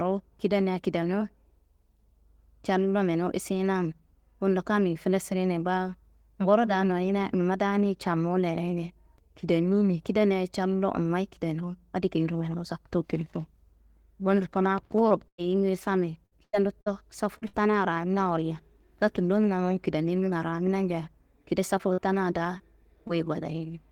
kidania kidenu callo menu isinan bundo kammi filesirini ye baa, nguro daa noyina wumma daaniyi camu lenini ye, kidenini ye kidania callo wummayi kidenu adi geyiro wumma zaptu kediko. Bundo kuna fuwuro eyiyingiye kammi kida ndotto safur tana ramina walla, na tullon namun kidenimina ramina nja, kida safur tana daa wuyi